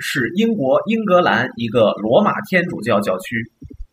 是英国英格兰一个罗马天主教教区。